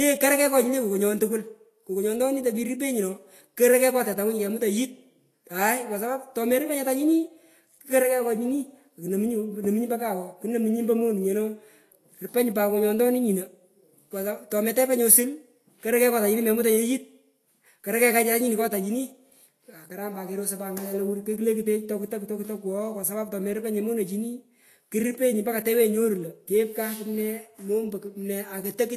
Lee karagh kegh ngo kokonyon tukul, kokonyontonini tumeripenyinye ooh korokegh ngo tetangu nyu kemutanyi yit aah kwa sapapu tomeriponyinye tanyini korokegh ngonyini kuko tukonomunyi mbokawa mamungo ombo monungeno rupenyi pat kokonyontonini nyiho ngalan pich kwa sapapu tometepenyinye osulu korokegh ngo tanyini memutanye yit korokegh kanyaye nyini ngo tanyini akaram pat kerosoy pat ngale lowar kulekutech toka tokutokwogho kwa sapapu tomerupanyi monechini kurupenyi mpaka tewenyi nyoru lo kep kakumne mombo kumne akutoku